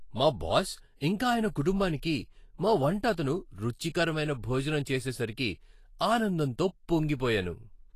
మా బాస్, ఇంకా ఆయన కుటుంబానికి మా వంట అతను రుచికరమైన భోజనం చేసేసరికి ఆనందంతో పొంగిపోయాను.